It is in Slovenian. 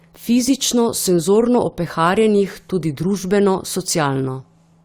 Fizično, senzorno opeharjenih, tudi družbeno, socialno.